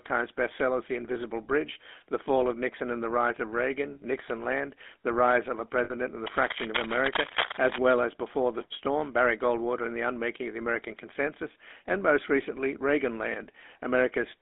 Times bestsellers The Invisible Bridge, The Fall of Nixon and the Rise of Reagan, Nixon Land, The Rise of a President and the Fracturing of America, as well as Before the Storm, Barry Goldwater and the Unmaking of the American Consensus, and most recently, Reagan Land, America's